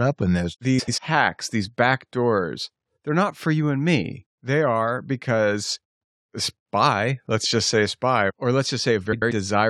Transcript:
up in this. These hacks, these back doors, they're not for you and me. They are because a spy, let's just say a spy, or let's just say a very desirable